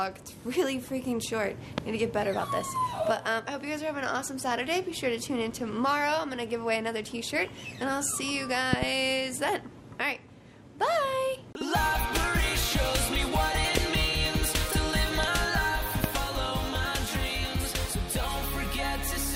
It's really freaking short. I need to get better about this. But um, I hope you guys are having an awesome Saturday. Be sure to tune in tomorrow. I'm going to give away another t-shirt, and I'll see you guys then. All right, bye!